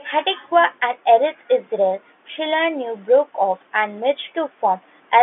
Hatikva and Eretz Yisrael Shelanu broke off and merged to form